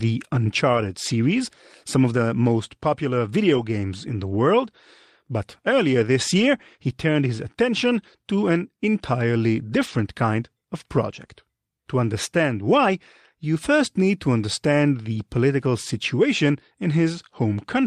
the Uncharted series, some of the most popular video games in the world. But earlier this year, he turned his attention to an entirely different kind of project. To understand why, you first need to understand the political situation in his home